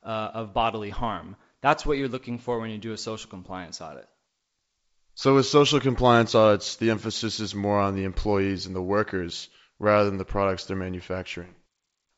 uh, of bodily harm? That's what you're looking for when you do a social compliance audit. So, with social compliance audits, the emphasis is more on the employees and the workers rather than the products they're manufacturing.